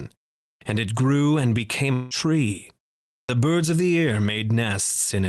and it grew and became tree, the birds of the air made nests in